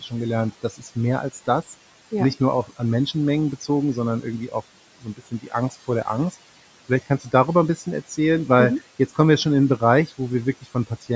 schon gelernt, das ist mehr als das. Ja. Nicht nur auf, an Menschenmengen bezogen, sondern irgendwie auch so ein bisschen die Angst vor der Angst. Vielleicht kannst du darüber ein bisschen erzählen, weil mhm. jetzt kommen wir schon in den Bereich, wo wir wirklich von